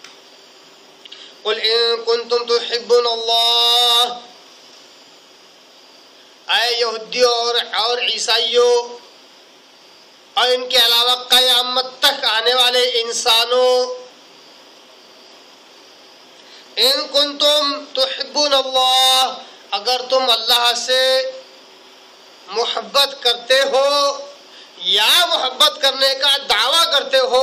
तुम तो आए यहूदियों और और ईसाइयों और इनके अलावा कयामत तक आने वाले इंसानों इन कुन तुम तो हिब्बुन अगर तुम अल्लाह से मोहब्बत करते हो या मोहब्बत करने का दावा करते हो